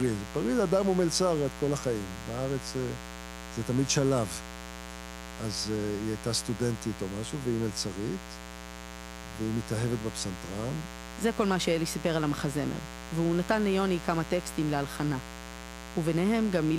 בפריז אדם הוא מלצר את כל החיים. בארץ אה, זה תמיד שלב. אז אה, היא הייתה סטודנטית או משהו, והיא מלצרית, והיא מתאהבת בפסנתרן. זה כל מה שאלי סיפר על המחזמר, והוא נתן ליוני כמה טקסטים להלחנה, וביניהם גם